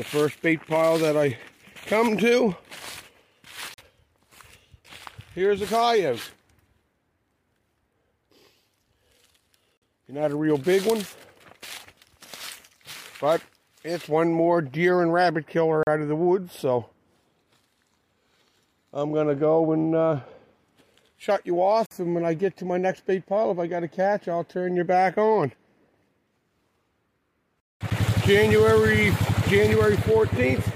first bait pile that I come to. Here's a coyote. Not a real big one. But it's one more deer and rabbit killer out of the woods, so I'm going to go and... Uh, shut you off and when I get to my next bait pile, if I got a catch, I'll turn you back on. January, January 14th,